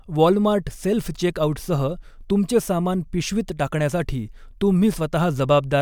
Walmart self चेकआऊटसह, तुमचे सामान पिशवीत टाकण्यासाठी तुम्ही स्वतहा जबाबदार